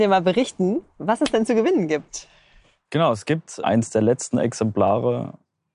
ihr mal berichten, was es denn zu gewinnen gibt. Genau, es gibt eins der letzten Exemplare